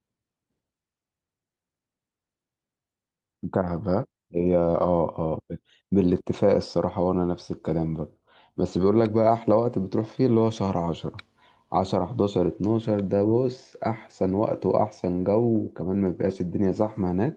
كعبة هي اه اه بالاتفاق الصراحة وانا نفس الكلام برضه بس بيقول لك بقى احلى وقت بتروح فيه اللي هو شهر عشرة عشرة حداشر اتناشر ده بص احسن وقت واحسن جو وكمان ما بيبقاش الدنيا زحمة هناك